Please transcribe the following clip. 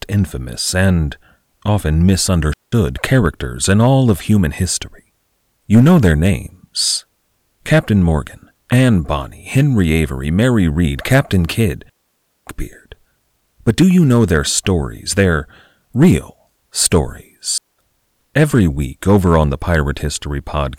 infamous and often misunderstood characters in all of human history. You know their names Captain Morgan, Anne Bonny, Henry Avery, Mary Read, Captain Kidd, Blackbeard. But do you know their stories, their real stories? Every week over on the Pirate History Podcast,